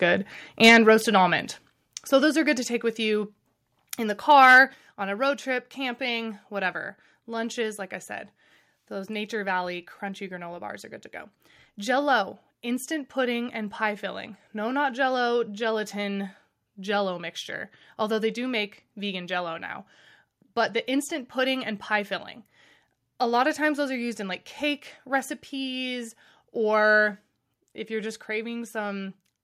good. And roasted almond. So those are good to take with you in the car, on a road trip, camping, whatever. Lunches, like I said, those Nature Valley crunchy granola bars are good to go. Jello, instant pudding and pie filling. No, not jello, gelatin, jello mixture. Although they do make vegan jello now. But the instant pudding and pie filling. A lot of times those are used in like cake recipes or if you're just craving some